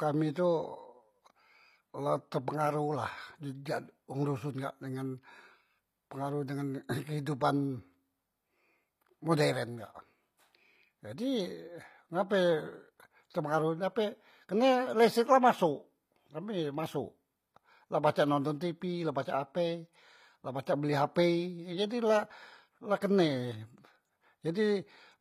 kami tu, la te pengaruh la wong doson kak, dengan pengaruh dengan kehidopan moderen kak, jadi ngape tepengaruh ni ngape karne lestrek la masok, kami masok, la pacak nonton tipi, la pacak ape, la pacak beli hp, jadi la la kene jadi